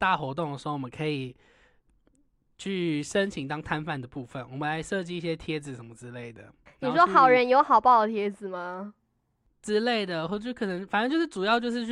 大活动的时候，我们可以去申请当摊贩的部分，我们来设计一些贴纸什么之类的。你说好人有好报的贴纸吗？之类的，或者可能，反正就是主要就是去